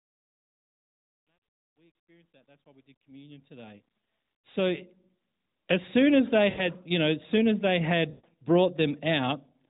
us. And that's we experienced that. That's why we did communion today. So as soon as they had, you know, as soon as they had brought them out,